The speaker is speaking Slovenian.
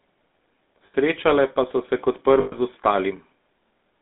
Srečale pa so se kot prve z Vstalim.